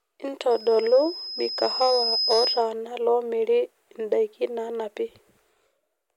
intodolu mikahawa ootaana loomirr endaki naanapi